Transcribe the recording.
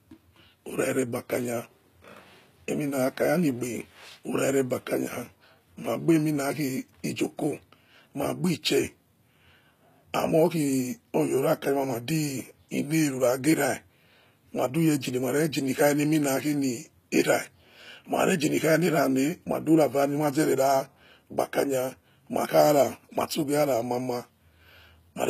orariregbakanya emina akanya nigbe orariregba kanya magbe minakhi ijoko magbi chair amokhi oyaorakanya ma madi inail u naghera maduye eginini mare egini khaenera makharegini khanerane maduravare ana zagbakani masogia ramama